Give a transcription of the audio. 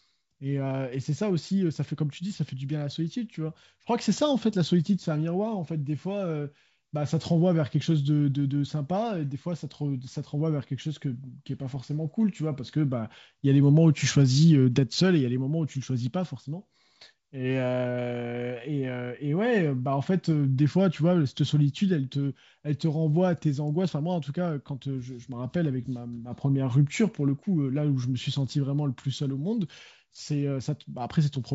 Et, euh, et c'est ça aussi, euh, ça fait, comme tu dis, ça fait du bien à la solitude, tu vois. Je crois que c'est ça, en fait, la solitude, c'est un miroir. En fait, des fois, euh, bah, ça te renvoie vers quelque chose de, de- de sympa, et des fois, ça te, re- ça te renvoie vers quelque chose que, qui est pas forcément cool, tu vois, parce que bah, il y a les moments où tu choisis euh, d'être seul et il y a les moments où tu le choisis pas, forcément. Et, euh, et, euh, et ouais, euh, bah en fait, euh, des fois, tu vois, cette solitude, elle te, elle te renvoie à tes angoisses. Enfin, moi, en tout cas, euh, quand euh, je, je me rappelle avec ma, ma première rupture, pour le coup, euh, là où je me suis senti vraiment le plus seul au monde, c'est euh, ça. te- bah, après, c'est ton premier